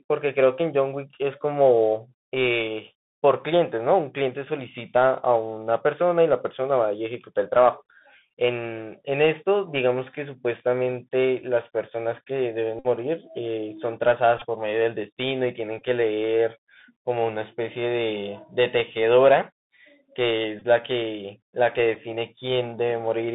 porque creo que en John Wick es como eh, por clientes, ¿no? Un cliente solicita a una persona y la persona va a ejecutar el trabajo. En, en esto, digamos que supuestamente las personas que deben morir eh, son trazadas por medio del destino y tienen que leer como una especie de, de tejedora que es la que, la que define quién debe morir